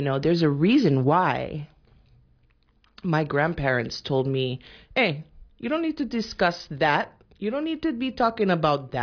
know, there's a reason why my grandparents told me, hey, you don't need to discuss that. You don't need to be talking about